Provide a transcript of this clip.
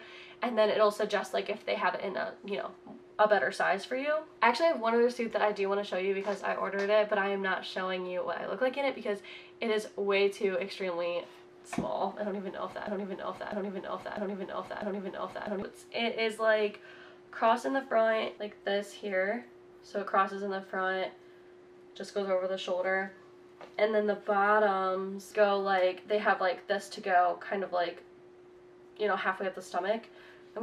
And then it'll suggest like if they have it in a, you know, a better size for you. Actually, I actually have one other suit that I do want to show you because I ordered it, but I am not showing you what I look like in it because it is way too extremely small. I don't even know if that It is like cross in the front like this here so it crosses in the front, just goes over the shoulder. And then the bottoms go like, they have like this to go kind of like, you know, halfway up the stomach. I'm